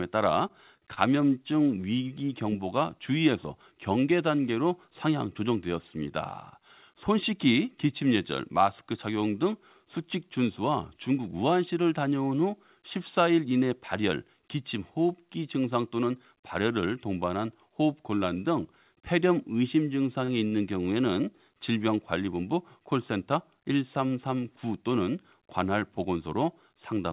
따라 감염증 위기 경보가 주의에서 경계 단계로 상향 조정되었습니다. 손 씻기, 기침 예절, 마스크 착용 등 수칙 준수와 중국 우한시를 다녀온 후 14일 이내 발열, 기침 호흡기 증상 또는 발열을 동반한 호흡 곤란 등 폐렴 의심 증상이 있는 경우에는 질병관리본부 콜센터 1339 또는 관할 보건소로 상담하여